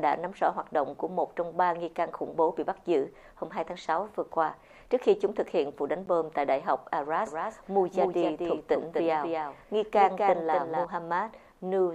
đã nắm rõ hoạt động của một trong ba nghi can khủng bố bị bắt giữ hôm 2 tháng 6 vừa qua, trước khi chúng thực hiện vụ đánh bom tại Đại học Aras Mujadi thuộc tỉnh Riau. Nghi can tên là Muhammad Nu